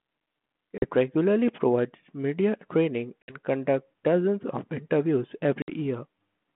It regularly provides media training and conducts dozens of interviews every year.